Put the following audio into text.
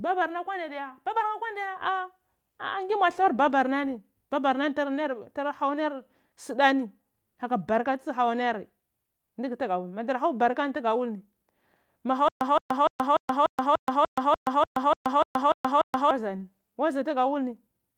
babur na akwakda di babar nheh a kwanda ya a ahah ngah ki mvor ahlawur babornani babarnu tara hou alayar suuda ni kaka barko tu dzu hau ala yari ndugu tuga wul nim odor barkani tugoda wal ni ma hau waziyarni wadza tuga wul ni